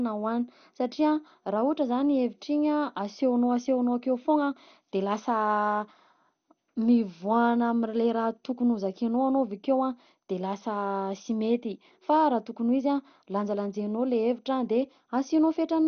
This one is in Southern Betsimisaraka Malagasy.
nahoàgna, satria raha ohatra zany hevitra igny a asehogna asehonao akeo foagna de lasa mivoagna am'le raha tokony hozakainao anao avakeo a, de lasa sy mety fa raha tokony ho izy a lanjalanjainao le hevitra de asianao fetrany